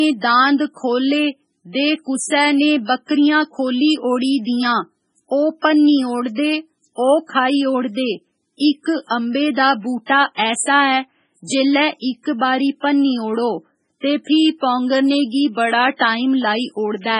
दांद खोह्‌ले दे कुसै ने बकरियां खोह्‌ली ओड़ी दियां ओह् भन्नी ओड़दे ओह् खाई ओड़दे इक अम्बे दा बूहटा ऐसा ऐ जेल्लै इक बारी भन्नी ओड़ो ते फ्ही पौंगरने गी बड़ा टाइम लाई ओड़दा